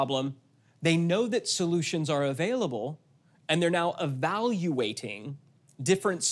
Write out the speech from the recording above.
problem. They know that solutions are available, and they're now evaluating different